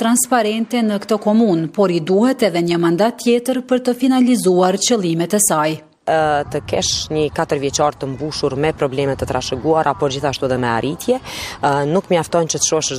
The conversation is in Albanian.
transparente në këtë komunë, por i duhet edhe një mandat tjetër për të finalizuar qëlimet e saj të kesh një 4 vjeqar të mbushur me problemet të trashëguar, apo gjithashtu dhe me arritje. Nuk mi aftojnë që të shosh